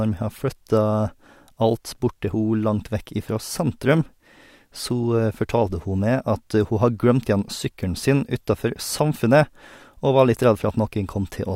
når vi har flytta alt bort til ho langt vekk ifra sentrum, så fortalte hun meg at hun har glemt igjen sykkelen sin utafor Samfundet, og var litt redd for at noen kom til å